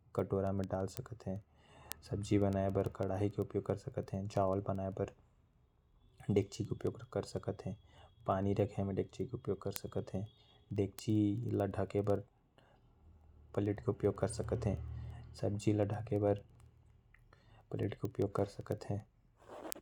के उपयोग सब्जी बनाए बर कर सकत ही। प्लेट के उपयोग खाना परोसे बर कर सकत ही।